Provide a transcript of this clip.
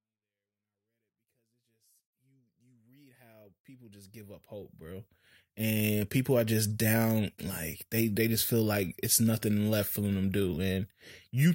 me there when I read it because it's just you you read how people just give up hope, bro, and people are just down like they they just feel like it's nothing left for them to do, and you